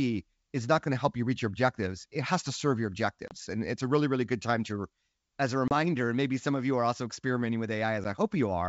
is not going to help you reach your objectives. It has to serve your objectives. And it's a really, really good time to as a reminder, and maybe some of you are also experimenting with AI, as I hope you are,